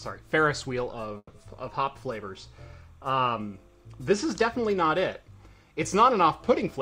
sorry Ferris wheel of of hop flavors, um, this is definitely not it. It's not an off-putting